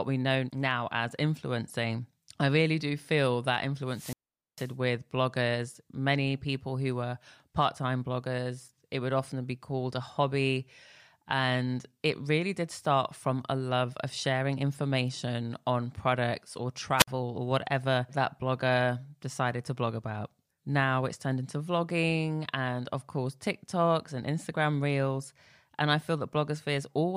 we know now as influencing. I really do feel that influencing with bloggers, many people who were part time bloggers. It would often be called a hobby. And it really did start from a love of sharing information on products or travel or whatever that blogger decided to blog about. Now it's turned into vlogging and, of course, TikToks and Instagram Reels. And I feel that Blogosphere has always